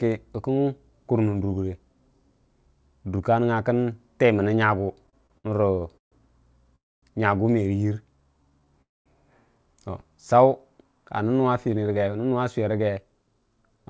kən kurmən dur rəgtemən nyafu merə yər bo kanən nuwa